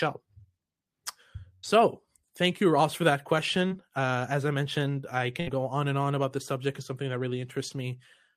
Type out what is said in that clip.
So thank you, Ross, for that question. Uh, as I mentioned, I can go on and on about the subject. It's something that really interests me.